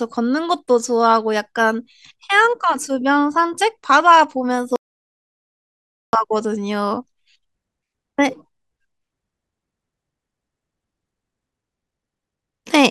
걷는 것도 좋아하고 약간 해안가 주변 산책? 바다 보면서 좋아하거든요. 네, 네.